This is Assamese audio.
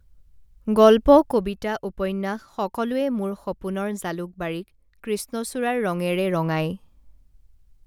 গল্প কবিতা উপন্যাস সকলোৱে মোৰ সপোনৰ জালুকবাৰীক কৃষ্ণচূড়াৰ ৰঙেৰে ৰঙাই